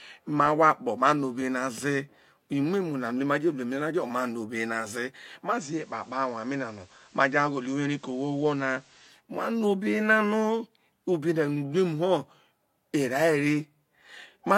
ma ahwo akpo manọ obe na ze ma zi he kpo akpo awa mi na no ma je ha wolo uwreri ke owho who na ma no obe na nọ obe u luemuo era eri